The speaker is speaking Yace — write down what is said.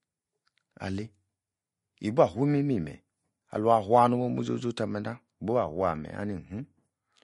alei ibua-fu imme imeyi, aluan-fua no'h muomu zo-zo tah-meh-nah! ibabua-fua meyi, ahni nhn,